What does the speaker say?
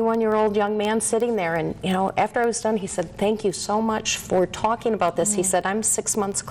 year old young man sitting there. And, you know, after I was done, he said, Thank you so much for talking about this. Mm -hmm. He mm-hmm. said, I'm six months